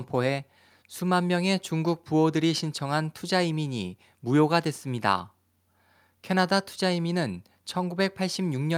선포해 수만 명의 중국 부호들이 신청한 투자 이민이 무효가 됐습니다. 캐나다 투자 이민은 1986년에